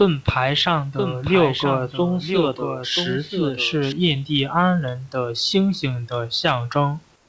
盾牌上的六个棕色的十字是印第安人的星星的象征。